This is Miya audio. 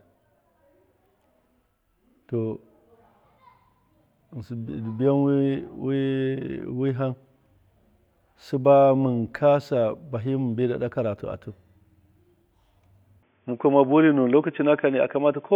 to sɨbɨ dɨ biyan wi wi wiham sɨba mɨn kasa bahɨ mɨn bi daɗa wi karatuwai mɨn kuma buri nuwin ɗe lokaci nakakani akamata